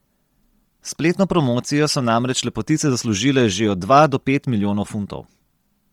S spletno promocijo so namreč lepotice zaslužile že od dva do pet milijonov funtov.